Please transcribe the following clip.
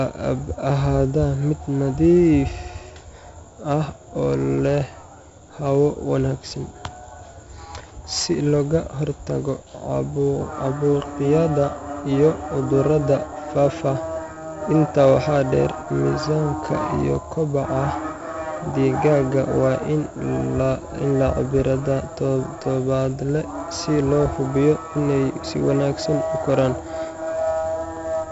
ahaadaa mid nadiif ah oo leh hawo wanaagsan, si looga hortago caabuqyada iyo cudurrada faafa. Intaa waxaa dheer, miisaanka iyo kobaca digaagga waa in la cabbiraa toddobaadle si loo hubiyo inay si wanaagsan u koraan.